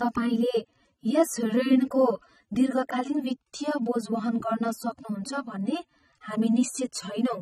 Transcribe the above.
तपाईँले यस ऋणको दीर्घकालीन वित्तीय बोझ वहन गर्न सक्नुहुन्छ भन्ने हामी निश्चित छैनौँ।